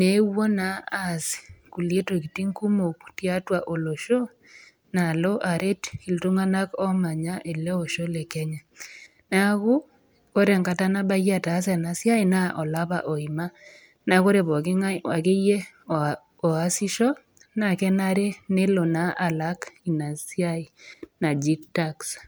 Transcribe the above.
newuoi naa aas kulie tokitin kumok tiatua olosho, naalo aret iltung'ana oomanya ele Osho le Kenya. Neaku ore enkata nabaiyie ataasa ena siai naa olapa oima, naa ore pookingai ake iyie oasisho, naa kenare nelo naa all Ina siai naji tax.